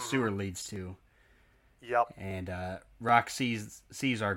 sewer leads to. Yep. And uh, Rock sees sees our